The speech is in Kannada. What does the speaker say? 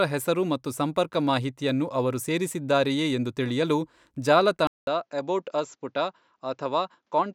ಹೆಸರು ಮತ್ತು ಸಂಪರ್ಕ ಮಾಹಿತಿಯನ್ನು ಅವರು ಸೇರಿಸಿದ್ದಾರೆಯೇ ಎಂದು ತಿಳಿಯಲು ಜಾಲತಾಣದ 'ಎಬೌಟ್ ಅಸ್' ಪುಟ ಅಥವಾ